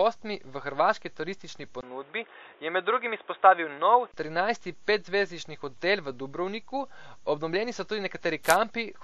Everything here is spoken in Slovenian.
novostmi v hrvaški turistični ponudbi je med drugim izpostavil nov, trinajsti petzvezdični hotel v Dubrovniku, obnovljeni so tudi nekateri kampi,